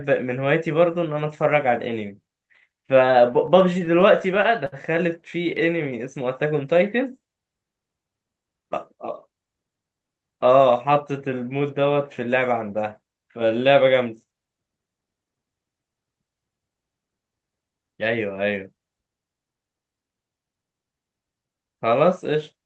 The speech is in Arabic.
من هوايتي برضو ان انا اتفرج على الانمي فببجي دلوقتي بقى دخلت في انمي اسمه اتاك اون تايتن اه آه، حطت المود دوت في اللعبة عندها فاللعبة جامدة ايوه ايوه خلاص قشطة